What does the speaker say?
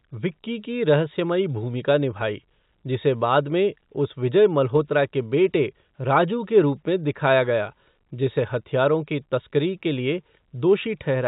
विक्की की रहस्यमयी भूमिका निभाई, जिसे बाद में उस विजय मल्होत्रा के बेटे राजू के रूप में दिखाया गया, जिसे हथियारों की तस्करी के लिए दोषी ठहराया